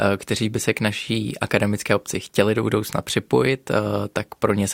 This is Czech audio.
kteří by se k naší akademické obci chtěli do budoucna připojit, eh, tak pro ně se